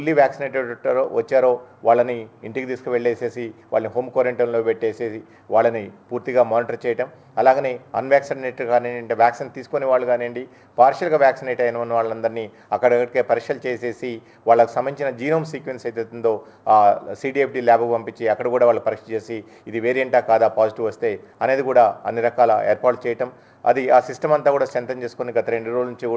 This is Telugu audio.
ఫుల్లీ వ్యాక్సినేటెడ్ వచ్చారో వాళ్ళని ఇంటికి తీసుకువెళ్ళేసేసి వాళ్ళని హోమ్ క్వారంటైన్లో పెట్టేసేసి వాళ్ళని పూర్తిగా మానిటర్ చేయటం అలాగనే అన్వాక్సినేటెడ్ కానివ్వండి వ్యాక్సిన్ తీసుకునే వాళ్ళు కానివ్వండి పార్షియల్గా వ్యాక్సినేట్ అయిన వాళ్ళందరినీ అక్కడక్కడికే పరీక్షలు చేసేసి వాళ్ళకి సంబంధించిన జీనోమ్ సీక్వెన్స్ ఉందో ఆ సిడిఎఫ్డి ల్యాబ్ పంపించి అక్కడ కూడా వాళ్ళు పరీక్ష చేసి ఇది వేరియంటా కాదా పాజిటివ్ వస్తే అనేది కూడా అన్ని రకాల ఏర్పాట్లు చేయటం అది ఆ సిస్టమ్ అంతా కూడా స్ట్రెంతన్ చేసుకుని గత రెండు రోజుల నుంచి